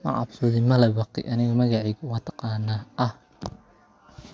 waxay qaadataa kow iyo labaatan maalmood inay ka dillaacdo ukunta ilaa shinnida.